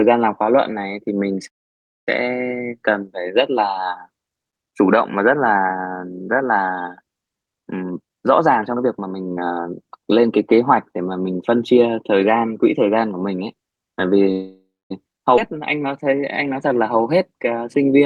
gian làm khóa luận này thì mình sẽ cần phải rất là chủ động và rất là rất là Ừm, rõ ràng trong cái việc mà mình à, lên cái kế hoạch để mà mình phân chia thời gian quỹ thời gian của mình ấy bởi vì hầu hết anh nói thấy anh nói thật là hầu hết à, sinh